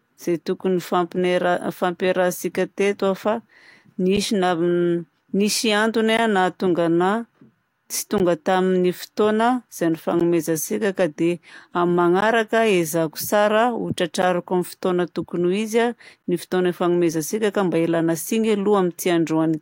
izay tokony nifampinera- nifampiarahantsika teto fa nisy na- nisy antony a nahatonga anahy tsy tonga tamin'ny fotoana izay nifanomezantsika ka dia amin'ny magnaraka hoezahako tsara hotratrariko amin'ny fotoana tokony ho izy a ny fotoana ifanomezantsika ka dia mba ialana tsiny aloha amin'ity androany